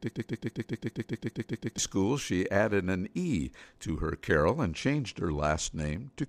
school, she added an E to her carol and changed her last name to